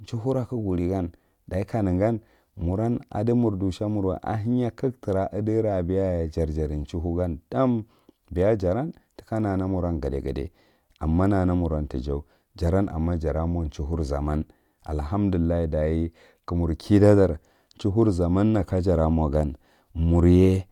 chulhu kaga wuri gan dachi kanegan muran adi mur dushah mur wa ahenya ka ga tra idayra beyayaye jar jaoh chauhu dam deya jaron tika name mur gade gack, amma nane muran tijay, jara amma jara mo chauhuri zaman allahamdullah daya ka mur kida tar chauhur zaman na ka jara mo gan murye